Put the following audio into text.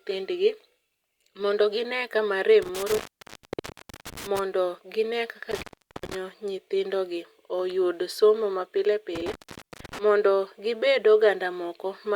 nyithindgi mondo gine kama rem mondo gine kaka nyithindogi oyud somo mapile pile mondo gibed oganda moko